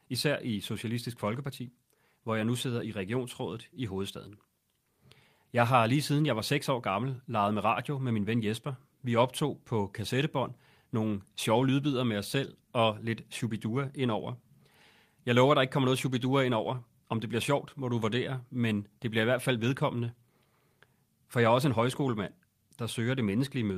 især i Socialistisk Folkeparti, hvor jeg nu sidder i regionsrådet i hovedstaden. Jeg har lige siden jeg var 6 år gammel leget med radio med min ven Jesper. Vi optog på kassettebånd nogle sjove lydbider med os selv og lidt shubidua indover. Jeg lover, at der ikke kommer noget shubidua indover. Om det bliver sjovt, må du vurdere, men det bliver i hvert fald vedkommende. For jeg er også en højskolemand, der søger det menneskelige